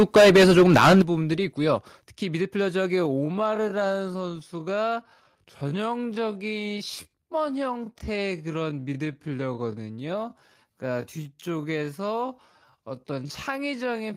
국가에 비해서 조금 나은 부분들이 있고요. 특히 미드필더 지역의 오마르라는 선수가 전형적인 10번 형태의 그런 미드필더거든요. 그러니까 뒤쪽에서 어떤 창의적인